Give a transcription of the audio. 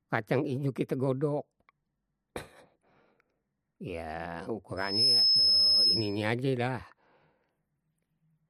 kacang ijo kite godok ya ukurannye ya seini ini aje dah,